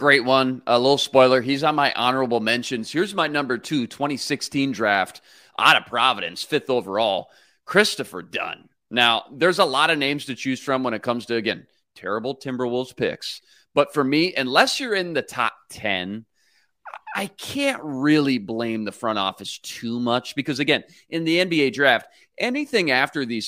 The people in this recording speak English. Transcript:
great one. A little spoiler. He's on my honorable mentions. Here's my number two 2016 draft out of Providence, fifth overall, Christopher Dunn. Now, there's a lot of names to choose from when it comes to, again, terrible Timberwolves picks. But for me, unless you're in the top 10, I can't really blame the front office too much because, again, in the NBA draft, anything after these